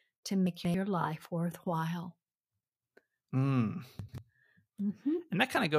to make your life worthwhile. Mm. Mm-hmm. And that kind of